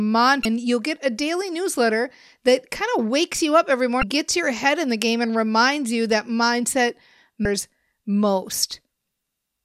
mantra and you'll get a daily newsletter that kind of wakes you up every morning gets your head in the game and reminds you that mindset matters most